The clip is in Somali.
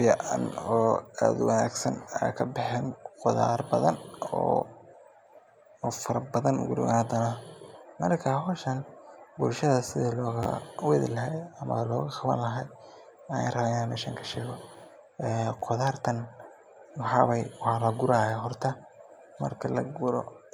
fican oo aad uwanagsan, waxaa kabaxe geeda wanagsan, bulshada sidi loogu qaban lahaaya, qudaartan waa laguraya